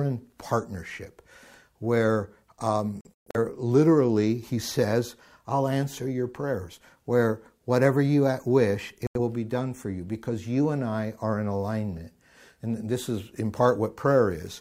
partnership where um, where literally he says, I'll answer your prayers, where whatever you wish, it will be done for you because you and I are in alignment. And this is in part what prayer is